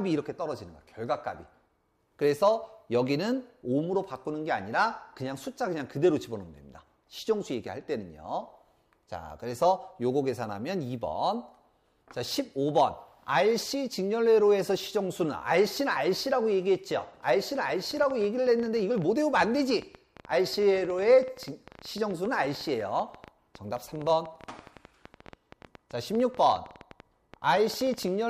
이렇게 떨어지는 거야 결과값이 그래서 여기는 옴으로 바꾸는 게 아니라 그냥 숫자 그냥 그대로 집어넣으면 됩니다. 시정수 얘기할 때는요. 자, 그래서 요거 계산하면 2번. 자, 15번. RC 직렬회로에서 시정수는 RC는 RC라고 얘기했죠. RC는 RC라고 얘기를 했는데 이걸 못 외우면 안 되지. r c 로의 시정수는 RC예요. 정답 3번. 자, 16번. RC